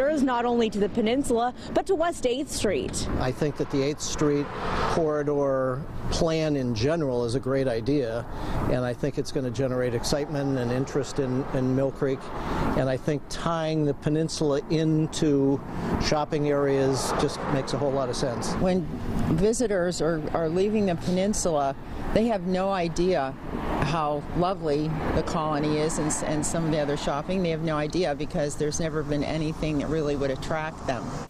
not only to the peninsula but to West 8th Street. I think that the 8th Street corridor plan in general is a great idea and I think it's going to generate excitement and interest in, in Millcreek and I think tying the peninsula into shopping areas just makes a whole lot of sense. When visitors are, are leaving the peninsula, they have no idea how lovely the colony is and, and some of the other shopping, they have no idea because there's never been anything that really would attract them.